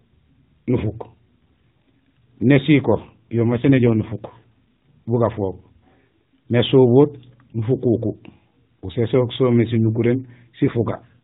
nufuk, nésiko yo may sén éjoow nufuk bu gafoop, nésubuut, fukuku. Usé so soomé sinukuréén sifuga;